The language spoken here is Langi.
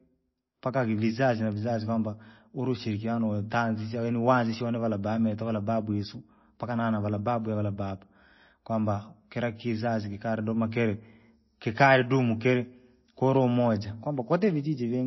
mpaka vizazi na vizazi kwamba, ure ushirikiano wataanzisha yaani waanzisha navala baamitu vala babumisu. Mpaka nana vala babu yavala babu, kwamba kira kizazi kikari doma kiii, kikare dumu kii, kwa ure umoja, kwamba kwatii vijiji vingi